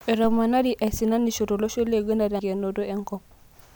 Etoponari aisinanisho to losho le Uganda enkikenoto enkop